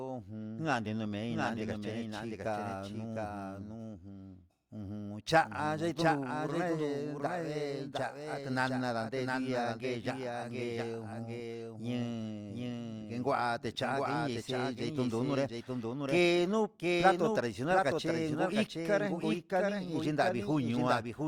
ojun nai nanema'a dichane tika'a, kanuu jun un cha'a ndidunne ne'e ndavee chá tinana ndanden ndi'a ngué ya'á ngue ngun yen yengua techa'a ngueiñe xe'e tunguen ngunrá he nuu plato tradicional kache ku inkanre ku inkanré kanii chindavii